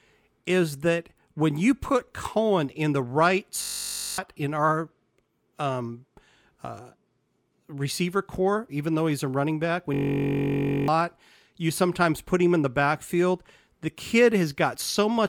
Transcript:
Is that when you put Cohen in the right slot in our um, uh, receiver corps, even though he's a running back. When slot, you sometimes put him in the backfield. The kid has got so much